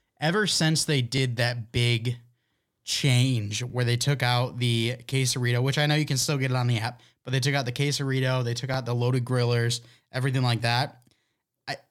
ever since they did that big change where they took out the quesarito, which I know you can still get it on the app, but they took out the quesarito, they took out the loaded grillers, everything like that. I,